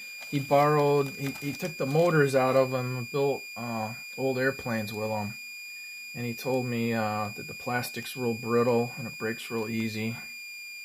he borrowed he, he took the motors out of them and built uh, old airplanes with them and he told me uh, that the plastic's real brittle and it breaks real easy.